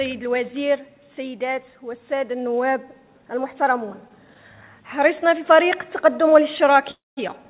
الوزير السيدات والسادة النواب المحترمون حرصنا في فريق التقدم والاشتراكية